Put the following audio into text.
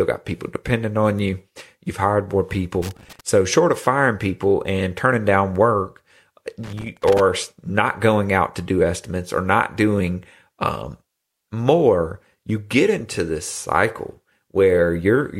got people dependent on you. You've hired more people. So short of firing people and turning down work, you or not going out to do estimates or not doing um, more you get into this cycle where you're